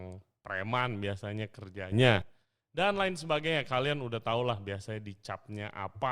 preman biasanya kerjanya dan lain sebagainya. Kalian udah tau lah biasanya dicapnya apa.